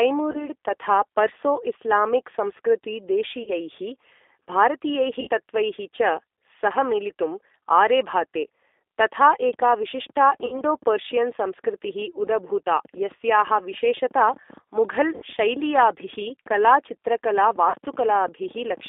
Timurid तथा Perso Islamic संस्कृती देशीयैः भारतीयैः तत्त्वैः च सह मिलितुं आरेभाते, तथा एका विशिष्टा इण्डो पर्षियन् संस्कृतिः उदभूता यस्याः विशेषता मुघल् शैलीयाभिः कला चित्रकला वास्तुकलाभिः